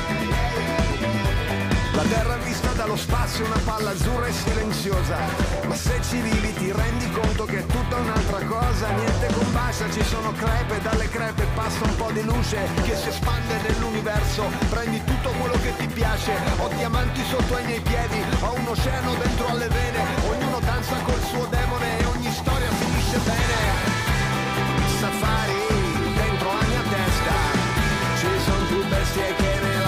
fosse una palla azzurra e silenziosa Ma se ci vivi ti rendi conto che è tutta un'altra cosa Niente compassa, ci sono crepe, dalle crepe passa un po' di luce Che si espande nell'universo, prendi tutto quello che ti piace Ho diamanti sotto ai miei piedi, ho un oceano dentro alle vene Ognuno danza col suo demone e ogni storia finisce bene